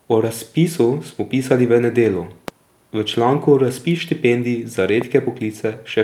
O razpisu smo pisali v Nedelu v članku Razpis štipendij za redke poklice še